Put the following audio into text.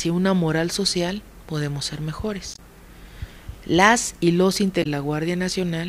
una moral social podemos ser mejores. Las y los integrantes la Guardia Nacional